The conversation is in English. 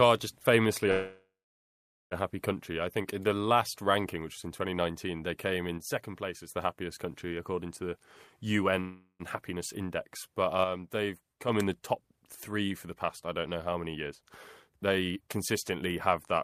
are just famously a happy country. I think in the last ranking, which was in 2019, they came in second place as the happiest country according to the UN Happiness Index. But um, they've come in the top three for the past I don't know how many years. They consistently have that